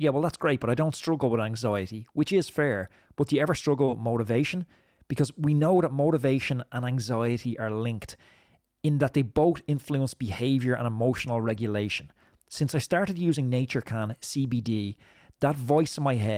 yeah, well, that's great, but I don't struggle with anxiety, which is fair. But do you ever struggle with motivation? Because we know that motivation and anxiety are linked in that they both influence behavior and emotional regulation. Since I started using NatureCan CBD, that voice in my head,